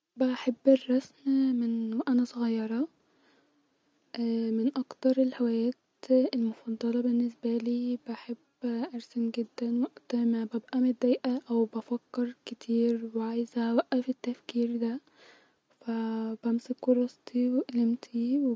بحب الرسم من-وانا صغيره من امتر الحاجات المفضله بالنسبالي-بحب ارسم جدا وقت ما ببقي مدايقه وبفكر كتير وعايزه اوقف التفكير دا فا بمسك كراستي وقلمتي